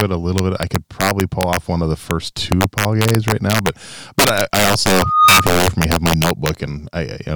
it a little bit. I could probably pull off one of the first two Palgwes right now, but but I, I also ten feet away from me have my notebook, and I you know